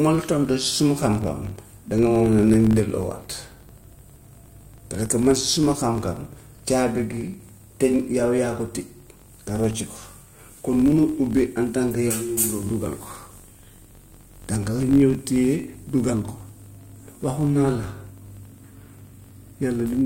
ma la tontoo si suma xam-xam, danga may wax ne nañ dégluwaat, parce que man ci suma xam-xam caabi bi tëj yow yaa ko tëj, nga rocci ko, kon nu ñuy ubbee en tant que yow mun nga ñëw dugal ko, dangay ñëw téye dugal ko. Waxoon naa la yàlla li